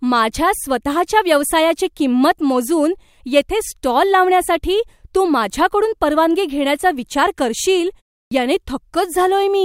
माझ्या स्वतःच्या व्यवसायाची किंमत मोजून येथे स्टॉल लावण्यासाठी तू माझ्याकडून परवानगी घेण्याचा विचार करशील याने थक्कच झालोय मी.